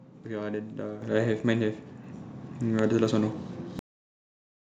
okay ya then err I have mine have ya do last one